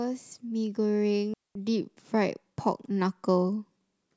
Mee Goreng deep fried Pork Knuckle